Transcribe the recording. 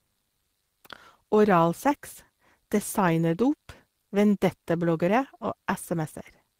Oralsex, designerdop, vendettabloggere og sms-er.